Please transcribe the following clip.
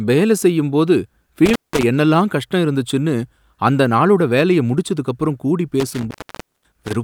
வேல செய்யும்போது என்னெல்லாம் கஷ்டம் இருந்துச்சுன்னு, அந்தநாளோட வேலைய முடிஞ்சதுக்குப்புறம் கூடி